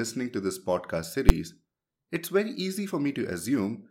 listening to this podcast series, it's very easy for me to assume